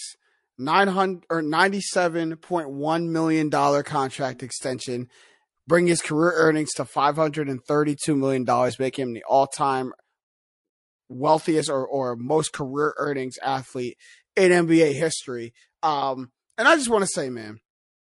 nine hundred or ninety-seven point one million dollar contract extension, bring his career earnings to five hundred and thirty-two million dollars, making him the all-time wealthiest or, or most career earnings athlete in NBA history. Um, and I just want to say, man,